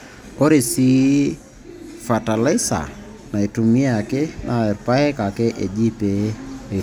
Ore sii fatalaisa naaitumiyaki naa irpaek ake eji pee